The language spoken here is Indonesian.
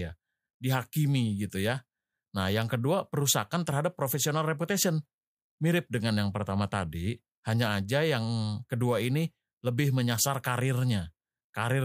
Dihakimi gitu ya. Nah yang kedua, perusakan terhadap professional reputation. Mirip dengan yang pertama tadi, hanya aja yang kedua ini lebih menyasar karirnya, karir